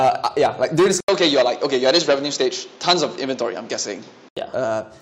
Uh, yeah, like during the scale, okay, you're like, okay, you're at this revenue stage, tons of inventory, I'm guessing. Yeah. Uh,